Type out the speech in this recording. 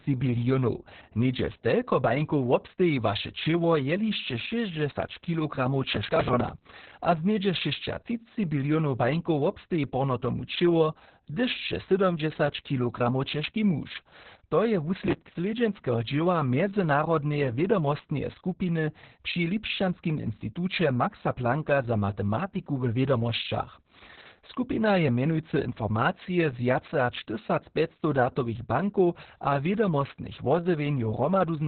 bilionów. Niedzie stelko bańków i wasze ciło jeliście 60 kg ciężka żona. A z niedzie 60 bilionów bańków obstoi i tomu ciło, dyszcie 70 kg ciężki mąż. To je usledk sledženského dzieła Międzynarodnej Wiedomostnej skupine przy Lipszczanskim Instytucie Maxa Plancka za Matematyku w Skupina je mjenujce informacije z jacehač tysac petsto datových banko a vedomostných vozevenju hromadu